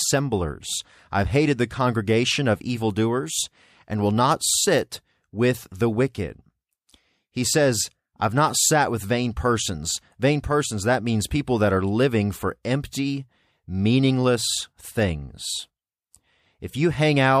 dissemblers. I've hated the congregation of evildoers, and will not sit with the wicked. He says, I've not sat with vain persons. Vain persons, that means people that are living for empty, meaningless things. If you hang out